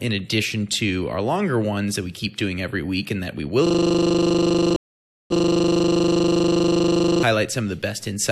in addition to our longer ones that we keep doing every week and that we will highlight some of the best insights